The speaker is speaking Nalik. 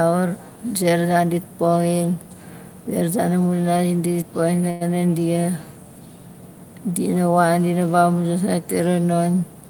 laxur a zera zan dit poxin a zera zan amu nana zindi dit poxin panan dia dina wan dina vamuzaz zait tira non